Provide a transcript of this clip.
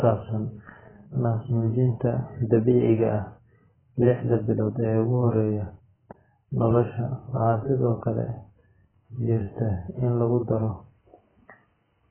saabsan naasnuujinta dabiiciga ah lixda bilood ee ugu horreeya nolosha. Waxaa sidoo kale jirta in lagu daro